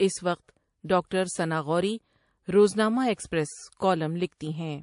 اس وقت doctor Sana Ghauri Roznama Express column لکھتی ہیں ۔